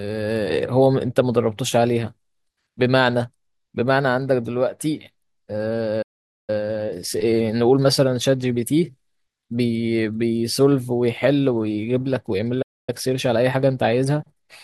آه، هو م- انت ما دربتوش عليها بمعنى بمعنى عندك دلوقتي آه، س- إيه، نقول مثلا شات جي بي تي بي بيسولف ويحل ويجيب لك ويعمل لك سيرش على اي حاجة انت عايزها